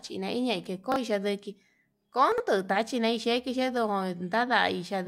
chinai ke konchei ndeki kondu tachí nai xhei y xhei ndo'o, oon ndadaixhia